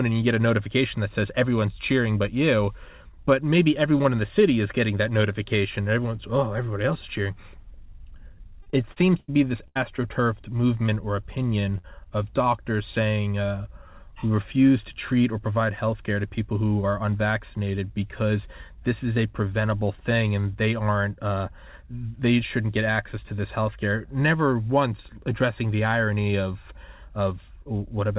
and you get a notification that says everyone's cheering but you, but maybe everyone in the city is getting that notification. Everyone's oh, everybody else is cheering. It seems to be this astroturfed movement or opinion of doctors saying uh, we refuse to treat or provide health care to people who are unvaccinated because this is a preventable thing and they aren't uh, they shouldn't get access to this health care never once addressing the irony of of what about